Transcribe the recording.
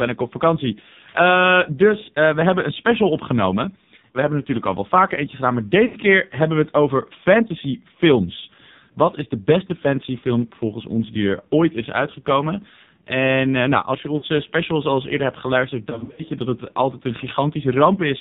ben ik op vakantie. Eh, dus we hebben een special opgenomen. We hebben natuurlijk al wel vaker eentje gedaan, maar deze keer hebben we het over fantasyfilms. Wat is de beste fantasyfilm volgens ons die er ooit is uitgekomen? En nou, als je onze specials al eens eerder hebt geluisterd, dan weet je dat het altijd een gigantische ramp is